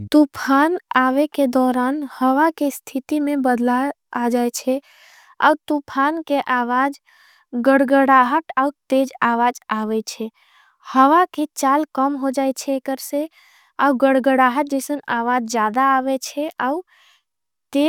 तुफान आवे के दोरान हवा के स्थिती में बदला आजाएचे आव। तुफान के आवाज गडडड़ाहट आव तेज़ आवाज आवेचे हवा। की चाल कम होजाएचे करसे आव गडड़ाहट जिसन आवाज। जदा आवेचे तेज़